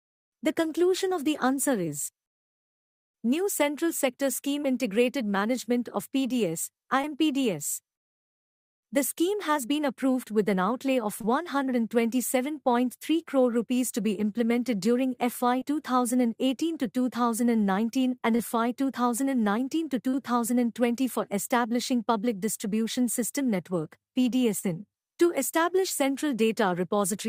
The conclusion of the answer is New Central Sector Scheme Integrated Management of PDS, IMPDS. The scheme has been approved with an outlay of 127.3 crore rupees to be implemented during FY 2018 to 2019 and FY 2019 to 2020 for establishing public distribution system network (PDSN) to establish central data repository